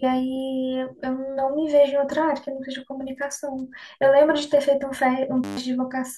aí, eu não me vejo em outra área, que eu não seja comunicação. Eu lembro de ter feito um, fe um teste de vocação